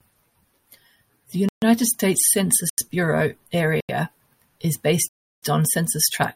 The United States Census Bureau area is based on census tracts.